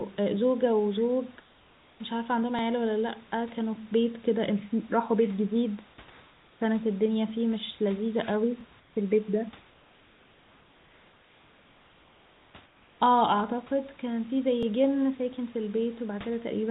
آه، زوجة وزوج مش عارفة عندهم عيال ولا لأ كانوا في بيت كده راحوا بيت جديد كانت الدنيا فيه مش لذيذة قوي في البيت ده اه أعتقد كان في زي جن ساكن في البيت وبعد كده تقريبا